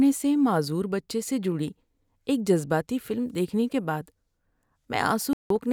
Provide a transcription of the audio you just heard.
سے معذور بچے سے جڑی ایک جذباتی فلم دیکھنے کے بعد میں آنسو روک